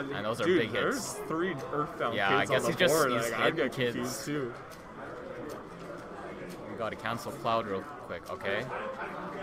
and those dude, are big hits. There's three Earthbound yeah, I guess he's just board. he's like, hitting kids. Too. We gotta cancel Cloud real quick. Okay.